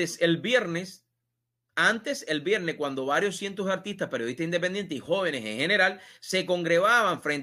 el viernes, antes, el viernes, cuando varios cientos de artistas, periodistas independientes y jóvenes en general se congregaban frente